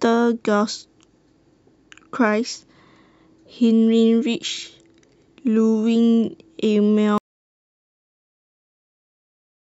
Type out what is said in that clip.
Heinrich Ludwing Emil